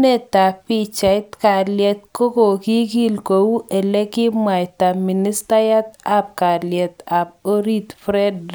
tab pichait, kalyet kogokikil kou elekikamwaita Ministayat ab kalyet ab orit Fredrick.